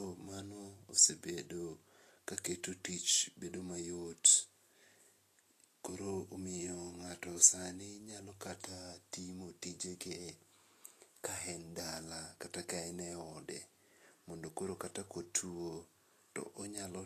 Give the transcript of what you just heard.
mano osebedo kaketo tich bedo mayot .Koro omiyo ng'ato sani nyalo kata timo tijegie ka en dala kata ka en e ode mondo koro kata ka otuo to onyalo